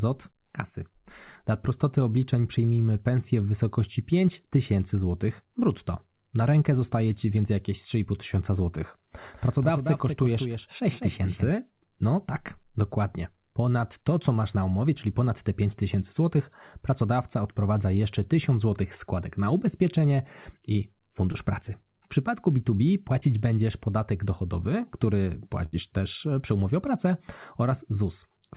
od kasy. Dla prostoty obliczeń przyjmijmy pensję w wysokości 5000 zł brutto. Na rękę zostaje Ci więc jakieś 3,5 tysiąca złotych. Pracodawcę kosztujesz 6 tysięcy? No tak, dokładnie. Ponad to, co masz na umowie, czyli ponad te 5 tysięcy złotych, pracodawca odprowadza jeszcze 1000 złotych składek na ubezpieczenie i fundusz pracy przypadku B2B płacić będziesz podatek dochodowy, który płacisz też e, przy umowie o pracę oraz ZUS.